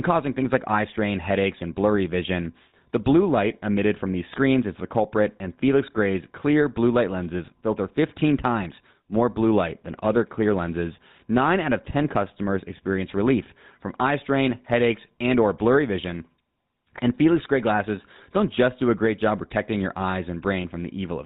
causing things like eye strain, headaches, and blurry vision. The blue light emitted from these screens is the culprit, and Felix Gray's clear blue light lenses filter 15 times more blue light than other clear lenses. 9 out of 10 customers experience relief from eye strain, headaches, and or blurry vision. And Felix Gray glasses don't just do a great job protecting your eyes and brain from the evil of